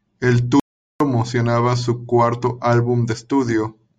El tour promocionaba su cuarto álbum de estudio,